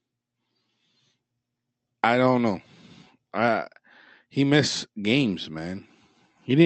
I don't know. I he missed games, man. He